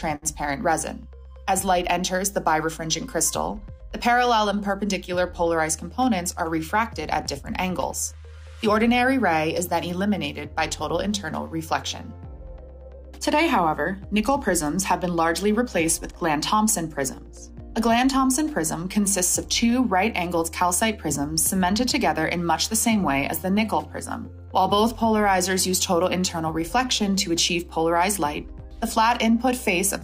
transparent resin. As light enters the birefringent crystal, the parallel and perpendicular polarized components are refracted at different angles. The ordinary ray is then eliminated by total internal reflection. Today, however, Nicol prisms have been largely replaced with Glan-Thompson prisms. A Glan-Thompson prism consists of two right-angled calcite prisms cemented together in much the same way as the Nicol prism. While both polarizers use total internal reflection to achieve polarized light, the flat input face of